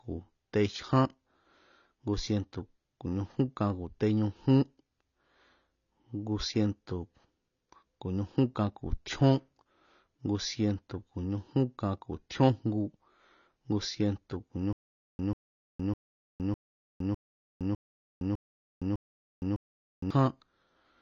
ku̱ tejyán, ngu sientu̱ ku̱ ñujún kan ku̱ teñujún, ngu sinetu̱ ku̱ ñujún kan ku̱ tjíón, ngu sientu̱ ku̱ ñujún kan ku̱ tjíónjngu, ngu sientu̱ ku̱ jyán,